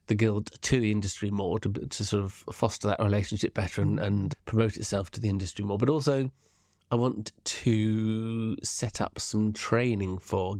the guild to the industry more to, to sort of foster that relationship better and, and promote itself to the industry more. But also I want to set up some training for